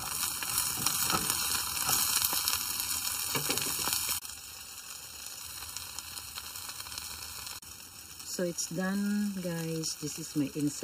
so it's done guys this is my